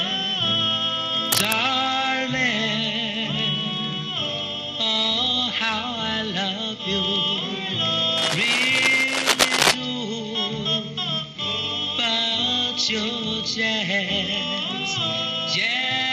darling, oh, how I love you, really do. But your jazz,